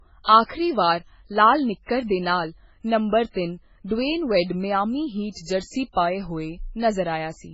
ਆਖਰੀ ਵਾਰ ਲਾਲ ਨਿੱਕਰ ਦੇ ਨਾਲ ਨੰਬਰ ਤਿੰਨ Dwyane Wade Miami Heat jersey ਪਹਿਨੇ ਹੋਏ ਨਜ਼ਰ ਆਇਆ ਸੀ।